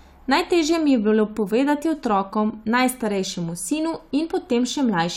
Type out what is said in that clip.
Najteže mi je bilo povedati otrokom, najstarejšemu sinu in potem še